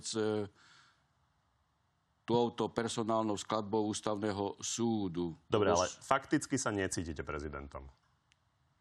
e, touto personálnou skladbou ústavného súdu. Dobre, ale fakticky sa necítite prezidentom.